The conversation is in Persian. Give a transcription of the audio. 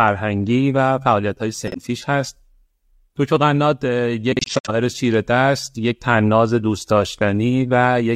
فرهنگی و فعالیت های سنفیش هست دکتر قنات یک شاعر شیر دست یک تناز دوست داشتنی و یک